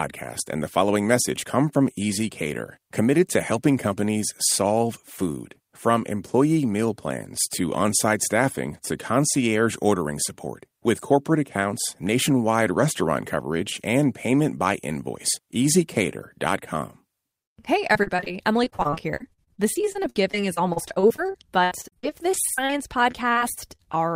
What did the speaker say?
podcast and the following message come from ezCater, committed to helping companies solve food. From employee meal plans to on site staffing to concierge ordering support. With corporate accounts, nationwide restaurant coverage, and payment by invoice, ezcater.com. Hey, everybody, Emily Kwong here. The season of giving is almost over, but if this science podcast, our